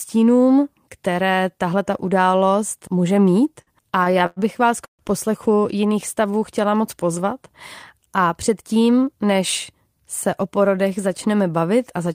odstínům, které tahle ta událost může mít a já bych vás k poslechu jiných stavů chtěla moc pozvat. A předtím, než se o porodech začneme bavit a